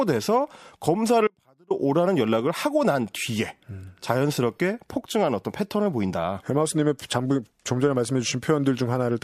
확보돼서 검사를 오라는 연락을 하고 난 뒤에 음. 자연스럽게 폭증한 어떤 패턴을 보인다. 헬마우스님의 잠좀 전에 말씀해주신 표현들 중 하나를